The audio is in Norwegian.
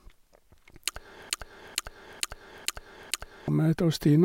med et års tid